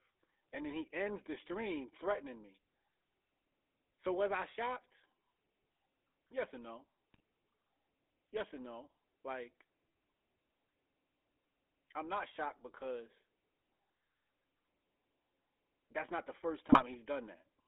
And then he ends the stream threatening me. So was I shocked? Yes and no. Yes and no. Like, I'm not shocked because that's not the first time he's done that.